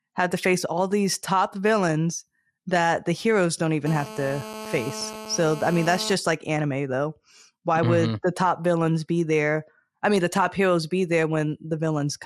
have to face all these top villains that the heroes don't even have to face. So I mean that's just like anime though. Why mm-hmm. would the top villains be there? I mean the top heroes be there when the villains